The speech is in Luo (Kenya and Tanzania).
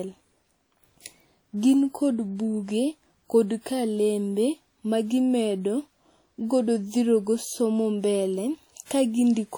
Gin kod buge kod kalembe magimedo godo dhirogo somo mbele ka gindiko